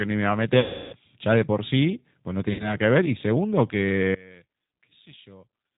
que ni me iba a meter, ya de por sí, pues no tenía que ver. Y segundo que, qué sé yo.